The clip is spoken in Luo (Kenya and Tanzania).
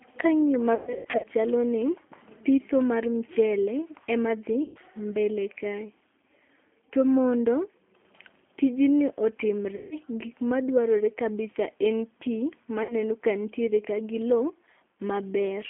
Ka ang'iyo maber, to chalo ni ,pitho mar mchele e ma dhi mbele kae. To mondo tijni otimre, gik madwarore kabisa en pii, ma aneno ka nitiere ka gi lowo maber.